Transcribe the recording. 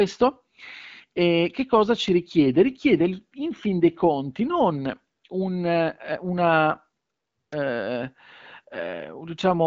questo. E che cosa ci richiede? Richiede in fin dei conti non un, eh, una, eh, eh, diciamo